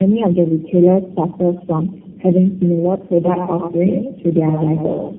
many of the retailers suffer from having similar product offerings to their rivals